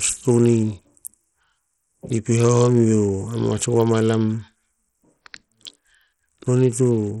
mats ttuni pipi homi mats goma lam noni tu